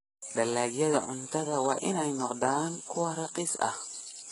Dalagyada cuntadu waa inay noqdaan kuwo raqiis ah.